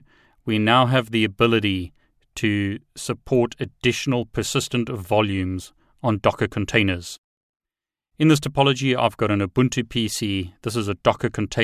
we now have the ability to support additional persistent volumes on Docker containers. In this topology, I've got an Ubuntu PC. This is a Docker container